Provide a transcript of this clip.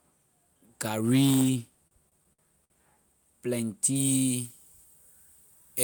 gari plantain eddo